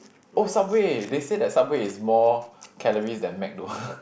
oh Subway they said that Subway is more calories than Mac though